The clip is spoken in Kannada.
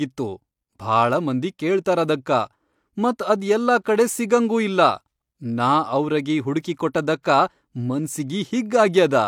ಭಾಳ ಮಂದಿ ಕೇಳ್ತಾರದಕ್ಕ ಮತ್ ಅದ್ ಯಲ್ಲಾಕಡೆ ಸಿಗಂಗೂ ಇಲ್ಲ, ನಾ ಅವ್ರಗಿ ಹುಡಕಿಕೊಟ್ಟಿದ್ದಕ್ಕ ಮನ್ಸಿಗಿ ಹಿಗ್ಗ್ ಆಗ್ಯಾದ.